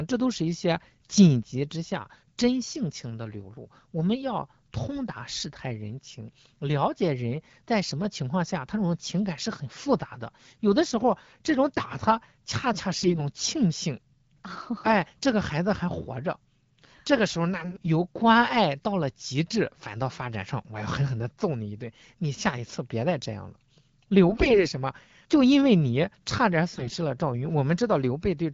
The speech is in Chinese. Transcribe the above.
这都是一些紧急之下真性情的流露。我们要通达世态人情，了解人在什么情况下，他这种情感是很复杂的。有的时候，这种打他恰恰是一种庆幸，哎，这个孩子还活着。这个时候，那由关爱到了极致，反倒发展成我要狠狠的揍你一顿，你下一次别再这样了。刘备是什么？就因为你差点损失了赵云，我们知道刘备对